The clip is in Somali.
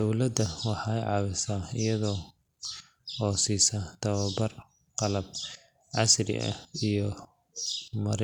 Dowladda waxay caawisaa iyada oo siisa tababar, qalab casri ah, iyo marin